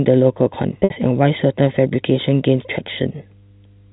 the local context and why certain fabrications gain traction